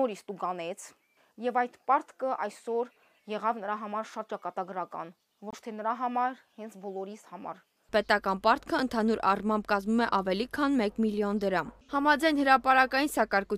նորից տուգանեց եւ այդ պարտքը այսօր եղավ նրա համար շատ ճակատագրական, ոչ թե նրա համար, հենց բոլորիս համար։ Պետական պարտքը ընդհանուր առմամբ կազմում է ավելի քան 1 միլիոն դրամ։ Համաձայն հրապարակային սակարկությունների